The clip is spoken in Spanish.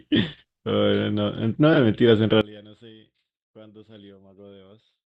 Bueno, no, no de mentiras, en realidad no sé cuándo salió Mago de Oz,